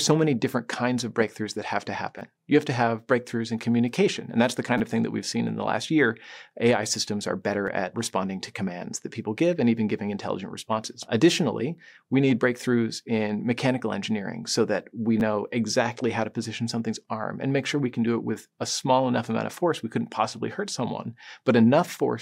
so many different kinds of breakthroughs that have to happen you have to have breakthroughs in communication. And that's the kind of thing that we've seen in the last year. AI systems are better at responding to commands that people give and even giving intelligent responses. Additionally, we need breakthroughs in mechanical engineering so that we know exactly how to position something's arm and make sure we can do it with a small enough amount of force we couldn't possibly hurt someone, but enough force